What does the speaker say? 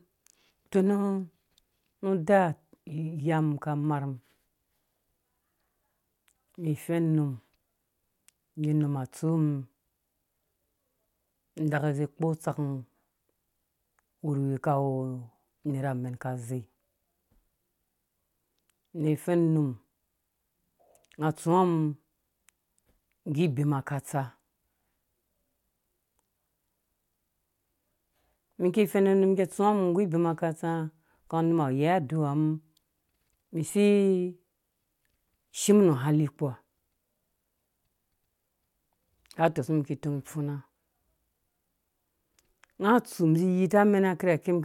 tun nu da iya mum ka marh mum mi fɛnnum ngge num atsu mum daka zi kpo utsaka mum ka wu nerh amɛn ka zei ni fɛnnum nga atsũwã mum nggu bema ka tsa mum ki fɛnu num ngge atsũwã mum nggu bema ka tsa nga num a yei aduwamum misi ishim na hali kpuha har tseku mum ki funa nga atsu mi zĩ yita mɛna